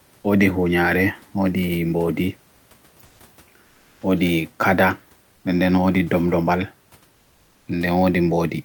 odi honyare, odi bodi, odi kada, dan dan odi domdombal, dan dan odi bodi.